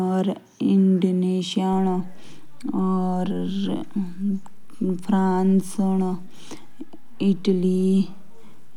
हो।